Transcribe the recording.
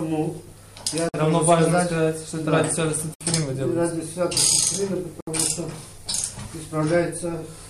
Поэтому я равно важно сказать, сказать что да, ради святости дисциплина делается. Ради себя дисциплина, потому что исправляется